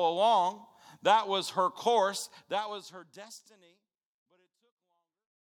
along. That was her course. That was her destiny, but it took longer.